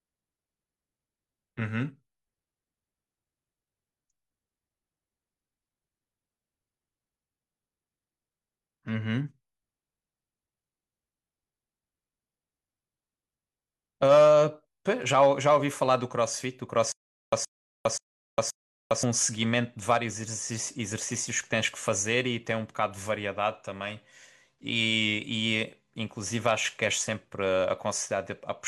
Uhum. Uhum. Ah, pe- já, ou- já ouvi falar do CrossFit. O CrossFit um seguimento de vários exerci- exercícios que tens que fazer e tem um bocado de variedade também. E, e inclusive acho que és sempre ah, aconselhado a